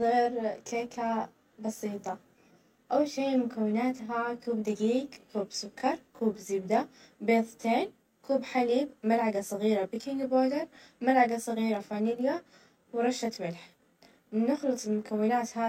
أتأكد إذا كان في شحن بالجهاز، إذا لا، أشبكه بالشاحن. بعدين، إذا ما اشتغل، جرب أضغط زر الباور مع خفض الصوت 10 ثواني. لو ما نفع، يمكن أحتاج